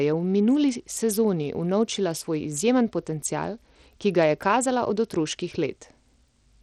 je v minuli sezoni unovčila svoj izjemen potencial, ki ga je kazala od otroških let.